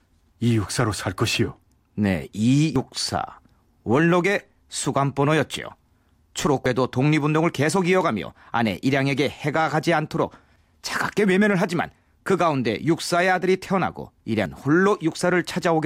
이육사로 살 것이요. 네, 이육사. 원록의 수감번호였지요. 추록 후에도 독립운동을 계속 이어가며 아내 일양에게 해가 가지 않도록 차갑게 외면을 하지만 그 가운데 육사의 아들이 태어나고 일양은 홀로 육사를 찾아오게